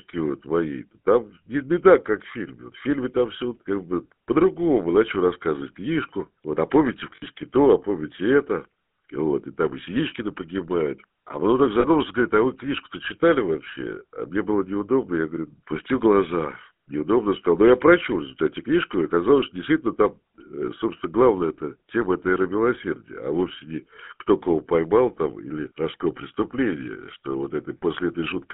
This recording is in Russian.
вот моей, там не, не так, как в фильме. Вот в фильме там все как бы по-другому начал рассказывать книжку. Вот, а помните в книжке то, а помните это. Вот, и там и Синичкина погибает. А потом так задумался, говорит, а вы книжку-то читали вообще? А мне было неудобно, я говорю, пустил глаза неудобно стало. Но я прочел в результате книжку, и оказалось, что действительно там, э, собственно, главная это тема – это эра милосердия, а вовсе не кто кого поймал там или раскол преступления, что вот это, после этой жуткой